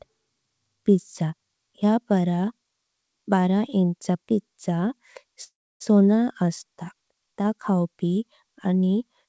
पिझ्झा या बारा इंचच्या पिझ्झान सोनं असता ते खावं आणि।